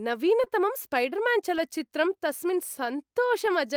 नवीनतमं स्पैडर्म्यान्चलच्चित्रं तस्मिन् सन्तोषम्